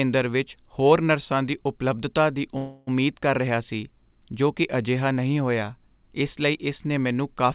ਕੇਂਦਰ ਵਿੱਚ ਹੋਰ ਨਰਸਾਂ ਦੀ ਉਪਲਬਧਤਾ ਦੀ ਉਮੀਦ ਕਰ ਰਿਹਾ ਸੀ ਜੋ ਕਿ ਅਜਿਹਾ ਨਹੀਂ ਹੋਇਆ, ਇਸ ਲਈ ਇਸ ਨੇ ਮੈਨੂੰ ਕਾਫ਼ੀ